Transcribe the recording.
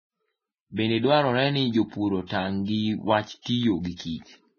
Bende dwarore ni jopur otang' gi wach tiyo gi kich.